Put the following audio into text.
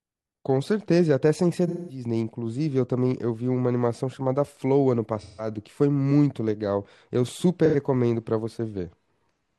Com certeza, e até sem ser Disney. Inclusive, eu também eu vi uma animação chamada Flow ano passado, que foi muito legal. Eu super recomendo pra você ver.